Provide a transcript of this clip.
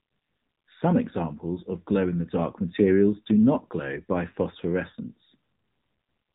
Some examples of glow-in-the-dark materials do not glow by phosphorescence.